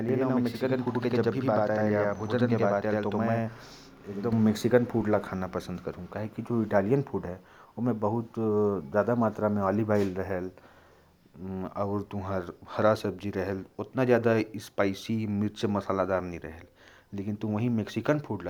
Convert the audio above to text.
इटालियन और Mexican food की बात आए तो, मैं मेक्सिकन फूड खाना पसंद करता हूँ क्योंकि वह मसालेदार और चटपटा होता है। इटालियन फूड को घर में बनाना भी कठिन है। मेक्सिकन फूड टॉक्स मुझे बहुत पसंद है, और घर में भी आसानी से बना लेता हूँ। इसी कारण, मुझे मेक्सिकन